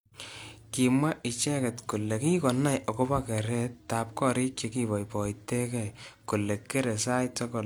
Kimwa icheket kole kikonai akobo keret ab korik chekiboiboitekei kole kerei sait sokol